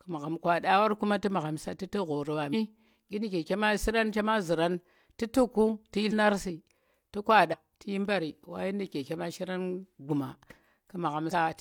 ku magham kwaɗa war tu̱ magham tu̱k ghoori ɓami ɗyi nu̱ke chema shirang tu̱ tu̱k ku chema yi kya zu̱ran ku̱ magham sa tu